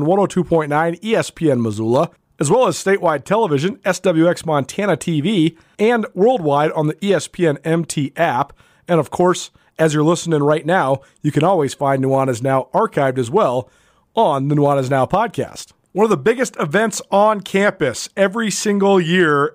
102.9 ESPN Missoula, as well as statewide television, SWX Montana TV, and worldwide on the ESPN MT app. And of course, as you're listening right now, you can always find Nuanez Now archived as well on the Nuanez Now podcast. One of the biggest events on campus every single year